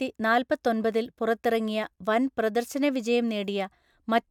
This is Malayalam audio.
ആയിരത്തിതൊള്ളായിരത്തിനാല്‍പ്പത്തോമ്പതില്‍ പുറത്തിറങ്ങിയ വന്‍ പ്രദര്‍ശനവിജയം നേടിയ